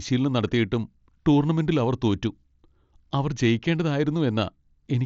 പരിശീലനം നടത്തിയിട്ടും ടൂർണമെന്റിൽ അവർ തോറ്റു. അവർ ജയിക്കേണ്ടതായിരുന്നു എന്നാ